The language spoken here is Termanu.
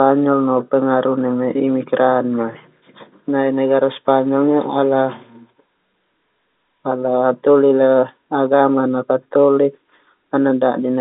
spanyol no pengaruh imigran. Nai negara spanyol ala menganut agama Khatolik a dadi